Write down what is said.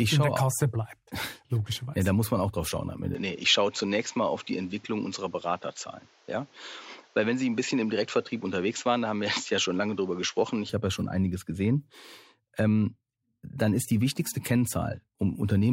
ich in der Kasse bleibt, logischerweise. Ja, da muss man auch drauf schauen Nee, ich schaue zunächst mal auf die Entwicklung unserer Beraterzahlen. Ja? Weil wenn Sie ein bisschen im Direktvertrieb unterwegs waren, da haben wir jetzt ja schon lange drüber gesprochen, ich habe ja schon einiges gesehen, ähm, dann ist die wichtigste Kennzahl, um